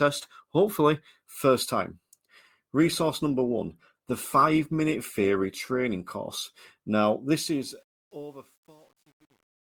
test, hopefully, first time. Resource number one the five minute theory training course. Now, this is over 40 videos